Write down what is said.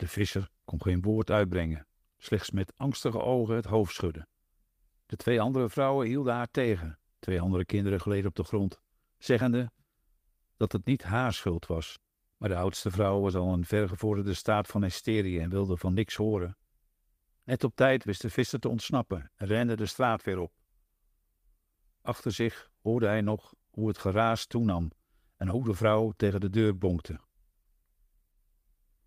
De visser kon geen woord uitbrengen, slechts met angstige ogen het hoofd schudden. De twee andere vrouwen hielden haar tegen, twee andere kinderen geleden op de grond, zeggende dat het niet haar schuld was. Maar de oudste vrouw was al in vergevorderde staat van hysterie en wilde van niks horen. Net op tijd wist de visser te ontsnappen en rende de straat weer op. Achter zich hoorde hij nog hoe het geraas toenam en hoe de vrouw tegen de deur bonkte.